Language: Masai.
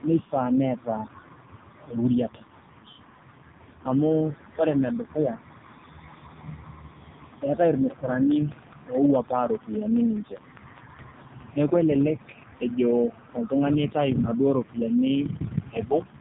nifaa neeta euriata. Amu ore enedukuya, eetae irmukurani owuapaa ropiyiani ninche. Neeku elelek ejo oltung'ani aitayu naduo ropiyiani aibung',